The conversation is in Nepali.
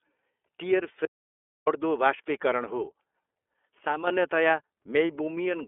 टियर बढ्दो वाष्पीकरण हो, सामान्यतया मेइबोमियन